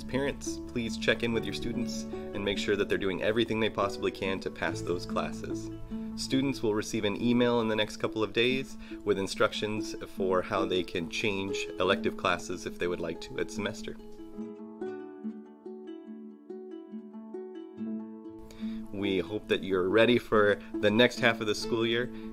parents, please check in with your students and make sure that they're doing everything they possibly can to pass those classes. Students will receive an email in the next couple of days with instructions for how they can change elective classes if they would like to at semester. We hope that you're ready for the next half of the school year